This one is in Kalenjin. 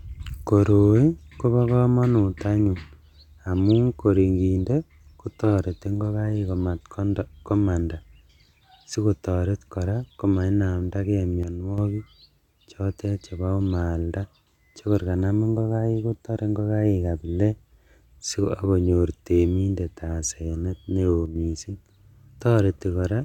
Koroi kobo komonut anyun amun kor inginde kotoreti ingokaik komat komanda, sikotoret koraa komainamdakee mionuokik chotet chebo omalda chekor kanam ingokaik, kotore ingokaik kabilet so ok konyor temindet asenet neo missing', toreti koraa